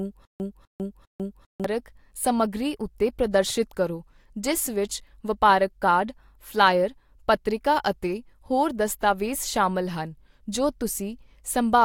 ਵਪਾਰਕ ਸਮੱਗਰੀ ਉੱਤੇ ਪ੍ਰਦਰਸ਼ਿਤ ਕਰੋ, ਜਿਸ ਵਿੱਚ ਵਪਾਰਕ ਕਾਰਡ, ਫ਼ਲਾਇਰ, ਪੱਤ੍ਰਿਕਾ ਅਤੇ ਹੋਰ ਦਸਤਾਵੇਜ਼ ਸ਼ਾਮਲ ਹਨ, ਜੋ ਤੁਸੀਂ ਸੰਭਾਵਿਤ